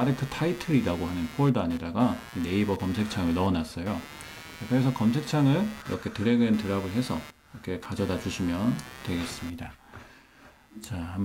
빠르크 타이틀이라고 하는 폴더 안에다가 네이버 검색창을 넣어놨어요 자, 그래서 검색창을 이렇게 드래그 앤 드랍을 해서 이렇게 가져다 주시면 되겠습니다 자 한번